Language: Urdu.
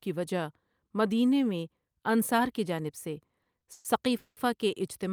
کی وجہ مدینے میں انصار کی جانب سے سقیفہ کے اجتماع